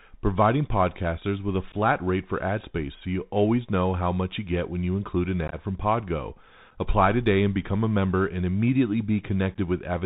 providing podcasters with a flat rate for ad space so you always know how much you get when you include an ad from Podgo. Apply today and become a member and immediately be connected with